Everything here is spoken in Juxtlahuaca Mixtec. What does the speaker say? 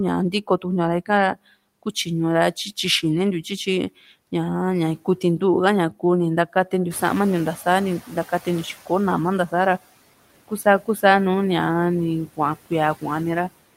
ntikotuntiu´a ra ika ra kutyiñu ñá ra ty´tyi xinintiu ra tyítyi ñ+a kuu tintú ka ni ntakatentiu samantiu ntasa ni ntakatentiu tyi kò´o nama sár´ra kusa kusa nùù ñaa ni kua kuía kua ra